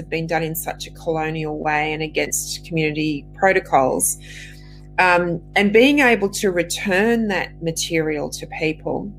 have been done in such a colonial way and against community protocols, um, and being able to return that material to people